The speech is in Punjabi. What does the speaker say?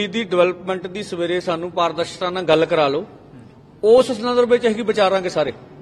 ਦੀ ਡਿਵੈਲਪਮੈਂਟ ਦੀ ਸਵੇਰੇ ਸਾਨੂੰ ਪਾਰਦਰਸ਼ਤਾ ਨਾਲ ਗੱਲ ਕਰਾ ਲਓ ਉਸ ਸੰਦਰਭ ਵਿੱਚ ਅਸੀਂ ਵਿਚਾਰਾਂਗੇ ਸਾਰੇ